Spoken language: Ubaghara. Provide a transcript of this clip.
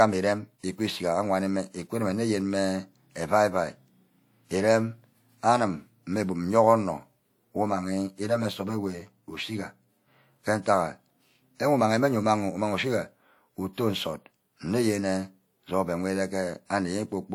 gama írem íqiui-sha. awani mme íku rume nne yene evai-vai írem anim mebub nyouronor wumaghi erem nsup ewe ushiga ke ntack amu umahe íshiga utorn nsort nne yenne je oven wu regge aneyen kpor-kpork